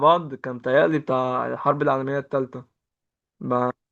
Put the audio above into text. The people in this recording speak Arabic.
بعض كان تهيألي بتاع الحرب العالمية التالتة مع